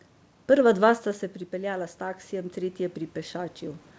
Prva dva sta se pripeljala s taksijem, tretji je pripešačil.